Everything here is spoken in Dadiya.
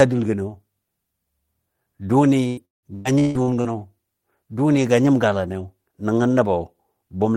dul gənɔ, dʊʊni ga nyim dʊn gəno, dʊʊni ga nyim galaniyo, nəngɔ nəbo bʊmle